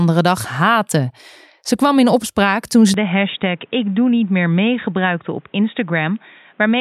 andere dag haatte. Ze kwam in opspraak toen ze de hashtag Ik doe niet meer mee gebruikte op Instagram, waarmee